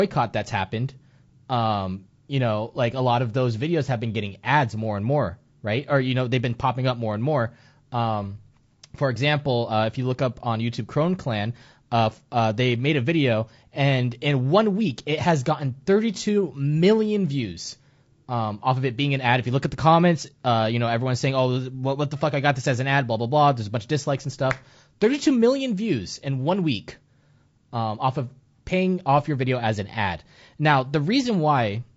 boycott that's happened, um, you know, like a lot of those videos have been getting ads more and more, right? Or you know, they've been popping up more and more. Um, for example, uh, if you look up on YouTube, Crone Clan, uh, uh, they made a video, and in one week, it has gotten 32 million views. Um, off of it being an ad. If you look at the comments, uh, you know everyone's saying, "Oh, what, what the fuck? I got this as an ad." Blah blah blah. There's a bunch of dislikes and stuff. 32 million views in one week um, off of paying off your video as an ad. Now, the reason why